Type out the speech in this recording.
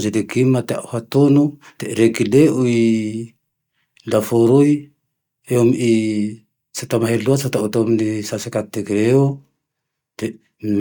ze legimo tiao hatony de regleo i lafôroy eo amy i tsy atao mahery loatsy fa ato amy cent cinuqante degre eo, de